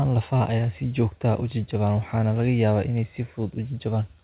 ahaan, lafaha ayaa si joogta ah u jajaban waxaana laga yaabaa inay si fudud u jajabaan.